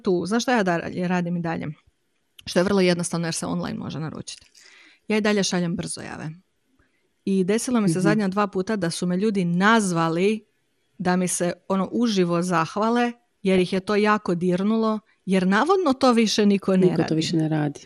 tu, znaš što ja da, radim i dalje? Što je vrlo jednostavno jer se online može naručiti. Ja i dalje šaljem brzo jave i desilo mi se mhm. zadnja dva puta da su me ljudi nazvali da mi se ono uživo zahvale jer ih je to jako dirnulo jer navodno to više niko ne radi. to više ne radi.